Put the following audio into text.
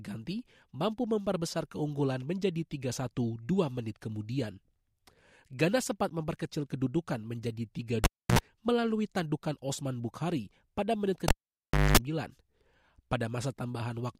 pengganti mampu memperbesar keunggulan menjadi 3-1 2 menit kemudian. Ghana sempat memperkecil kedudukan menjadi melalui tandukan Osman Bukhari pada menit ke-89. Pada masa tambahan